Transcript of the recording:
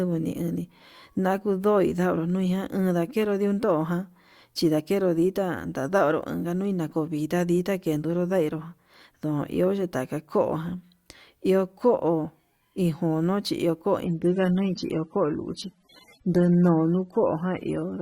nuni nakudoir anunuijan andakenru ndiundo na chindakenro ditá nadoro inakei nakudina dita kendoro ndai no'o iho yeta ka'a koján, iho ko'o ijono chi iho nduganoi chi iho luchi ndenono koijan iho